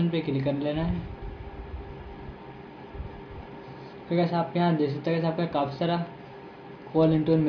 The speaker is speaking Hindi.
पर क्लिक कर लेना है तो कैसे आप यहाँ देख सकते हैं कैसे आपका काफ़ी सारा कॉल इंटोन